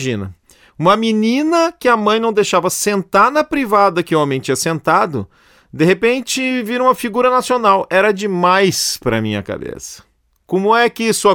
imagina, uma menina que a mãe não deixava sentar na privada que o homem tinha sentado, de repente vira uma figura nacional. Era demais para minha cabeça. Como é que isso